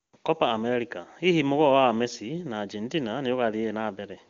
Kopa Amerika: hihi mũgoo wa messi na Argentina nĩũgũthiĩ na mbere?